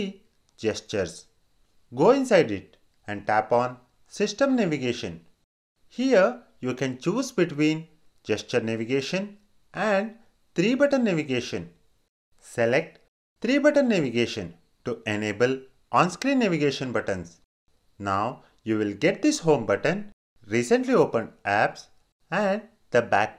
gestures. Go inside it and tap on system navigation. Here you can choose between gesture navigation and 3 button navigation. Select 3 button navigation to enable on-screen navigation buttons. Now you will get this home button, recently opened apps and the back